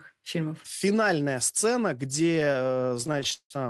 фильмов. Финальная сцена, где, э, значит, она